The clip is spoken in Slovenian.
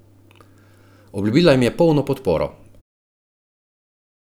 Obljubila jim je polno podporo: "Absolutno, ker to so